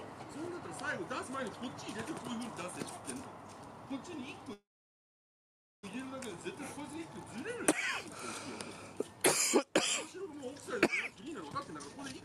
それだったら最後出す前にこっち入れてこういうふうに出せっつってんのこっちに1個入れるだけで絶対こいつ1個ずれるよ後ろもうオフサイクリーンなの分かってんだからここで1